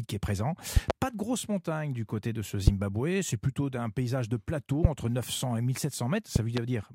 qui est présent grosse montagne du côté de ce Zimbabwe, c'est plutôt d'un paysage de plateau entre 900 et 1700 mètres, ça veut dire